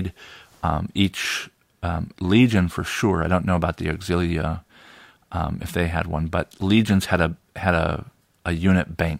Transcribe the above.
Um, each um, legion, for sure. I don't know about the auxilia um, if they had one, but legions had a had a, a unit bank,